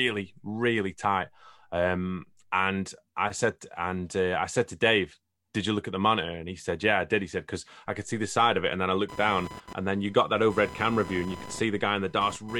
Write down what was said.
really, really tight. Um, and I said, and uh, I said to Dave, did you look at the monitor? And he said, yeah, I did. He said, because I could see the side of it. And then I looked down and then you got that overhead camera view and you could see the guy in the dark